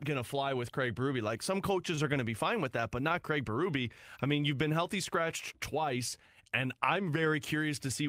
going to fly with Craig Berube. Like some coaches are going to be fine with that, but not Craig Berube. I mean, you've been healthy scratched twice, and I'm very curious to see